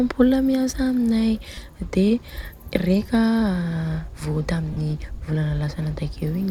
ampoule miasa aminay, de reka a vô taminy volana lasana takeo igny